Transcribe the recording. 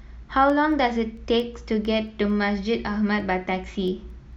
how long does it takes to get to Masjid Ahmad by taxi